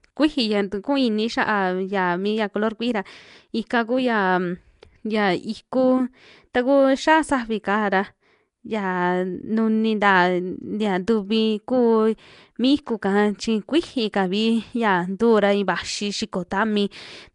kuiji ya takuu ini xia'a. ya mia color kuiji ra ika kuya ya ikuu taku xiaa safi kaa ra ya nuninta ya ntuvi kuu mi iku'ka, chi kuiji kavii ntu ra i'i vaxi xiko tami,